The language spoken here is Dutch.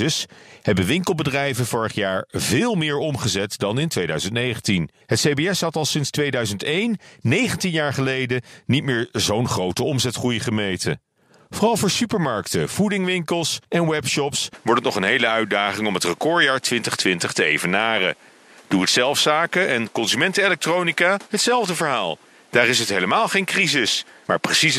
hebben winkelbedrijven vorig jaar veel meer omgezet dan in 2019. Het CBS had al sinds 2001, 19 jaar geleden, niet meer zo'n grote omzetgroei gemeten. Vooral voor supermarkten, voedingwinkels en webshops wordt het nog een hele uitdaging om het recordjaar 2020 te evenaren. Doe het zelfzaken en consumentenelektronica hetzelfde verhaal. Daar is het helemaal geen crisis, maar precies